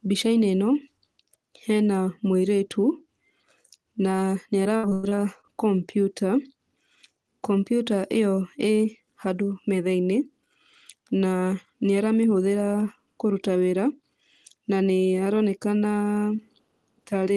Mbica-inĩ ĩno, hena mũirĩtu, na nĩ arahũthĩra kompiuta. Kompiuta ĩyo ĩĩ handũ metha-inĩ, na nĩ aramĩhũthĩra kũruta wĩra. Na nĩ aronekana tarĩ